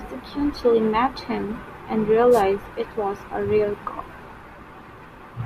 subsequently met him and realised it was a real call.